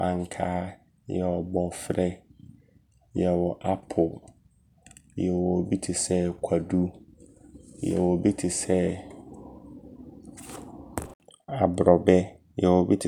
ankaa. Yɛwɔ bɔɔferɛ. Yɛwɔ apple. Yɛwɔ bi tesɛ kwadu Yɛwɔ bi tesɛ aborɔbɛ. Yɛwɔ bi